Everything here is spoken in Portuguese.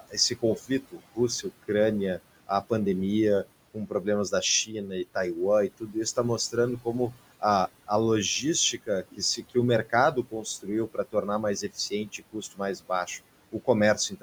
esse conflito Rússia, Ucrânia, a pandemia, com problemas da China e Taiwan e tudo isso está mostrando como a, a logística que, se, que o mercado construiu para tornar mais eficiente e custo mais baixo o comércio